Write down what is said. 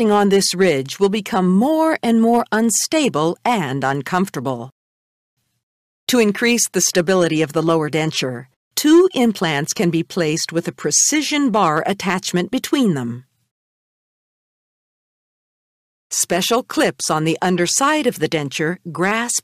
on this ridge will become more and more unstable and uncomfortable. To increase the stability of the lower denture, two implants can be placed with a precision bar attachment between them. Special clips on the underside of the denture grasp